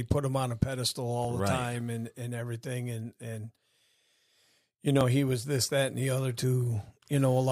he, put him on a pedestal all the right. time and and everything, and and you know, he was this, that, and the other to, you know, a lot